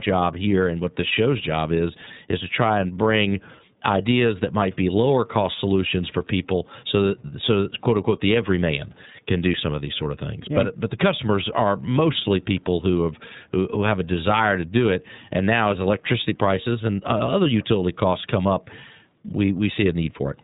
job here and what the show's job is, is to try and bring ideas that might be lower cost solutions for people so that so that, quote unquote the everyman can do some of these sort of things yeah. but but the customers are mostly people who have who, who, have a desire to do it and now as electricity prices and uh, other utility costs come up we we see a need for it